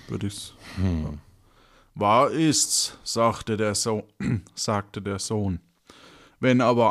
würde ich's. Hm. Wahr ist's, sagte der, so sagte der Sohn. Wenn aber